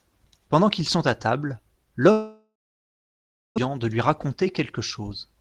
Pendant qu'ils sont à table, l'homme mendiant de lui raconter quelque chose.